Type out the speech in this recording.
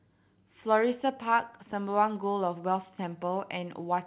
Florissa Park Sembawang God of Wealth Temple and Watten